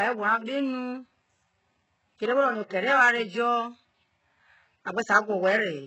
egwo ra kpe enu kere were ese rie oghere eware jo agbey sai gwa owhe re he